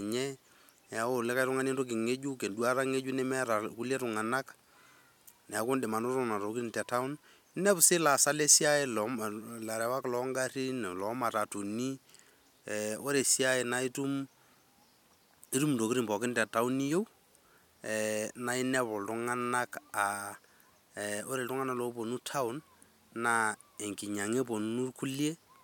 enye neyau olikae tung'ani etoki ng'ejuk nemeeta irkulikae tung'anak, neaku idim tokitin te town ninepu sii ilaasak le siai larewak loo garin loo matatuni ee ore si enkae na itum nitum tokitin pooki te town niyieu eeh naa inepu iltung'ana aah ore iltung'ana ooponu town naa ekinyang'a eponu kulie